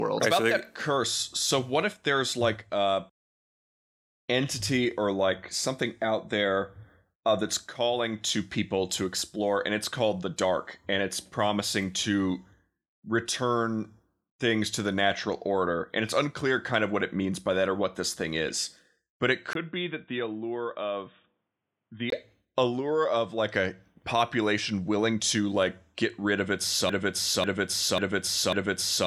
world. Right, About so they, that curse. So what if there's like a entity or like something out there uh, that's calling to people to explore, and it's called the dark, and it's promising to return things to the natural order, and it's unclear kind of what it means by that or what this thing is. But it could be that the allure of the allure of like a population willing to like get rid of its sun